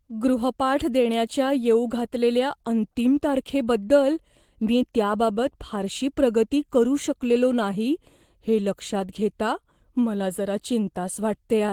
गृहपाठ देण्याच्या येऊ घातलेल्या अंतिम तारखेबद्दल, मी त्याबाबत फारशी प्रगती करू शकलेलो नाही हे लक्षात घेता मला जरा चिंताच वाटते